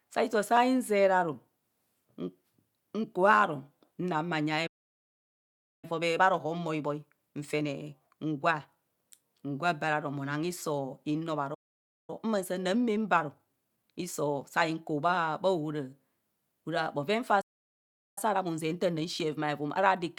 hiso saa inzeeree aru. nkuaru nang bhanyi aerobee bha rohon bhoibhoi nfene ngwa. bgwa beee ra ru mo nang hiso hinrobharoho ma sang naa mka mbaa ru hiso sain bui bha ahoraa ara bhove faa saa zee nta nang shi ara doi abuche maa hevumavum